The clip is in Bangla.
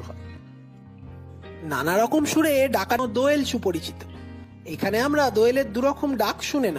হয় নানা রকম সুরে ডাকাডাকির দোয়েল সুপরিচিত এখানে আমরা দোয়েলের দুরকম ডাক শুনে